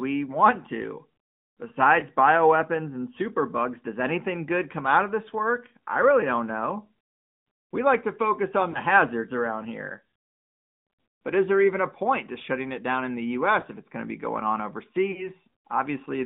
we want to? Besides bioweapons and superbugs, does anything good come out of this work? I really don't know. We like to focus on hazards around here. But is there even a point to shutting it down in the US if it's going to be going on overseas? Obviously,